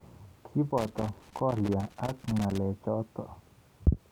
kiboto kolia ak ng'alechoto.